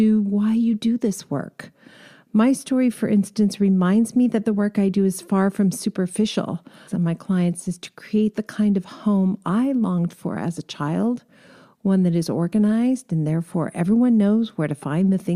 to why you do this work. My story, for instance, reminds me that the work I do is far from superficial. and my clients is to create the kind of home I longed for as a child one that is organized and therefore everyone knows where to find the